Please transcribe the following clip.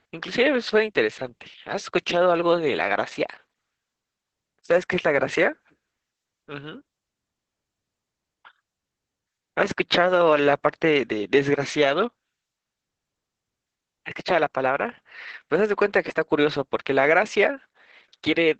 inclusive suena interesante. ¿Has escuchado algo de la gracia? ¿Sabes qué es la gracia? Ujú. ¿Has escuchado la parte de desgraciado? ¿Has escuchado la palabra? Pues haz de cuenta que está curioso, porque la gracia quiere